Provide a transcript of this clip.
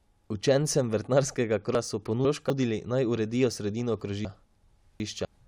Učencem vrtnarskega krožka so ponudili, naj uredijo sredino krožišča.